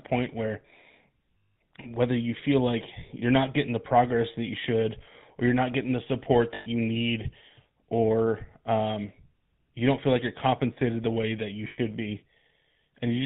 point where whether you feel like you're not getting the progress that you should or you're not getting the support you need or um, you don't feel like you're compensated the way that you should be and you